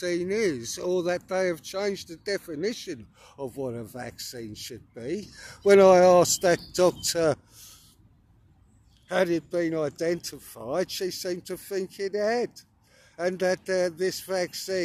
is, or that they have changed the definition of what a vaccine should be. When I asked that doctor, had it been identified, she seemed to think it had and that uh, this vaccine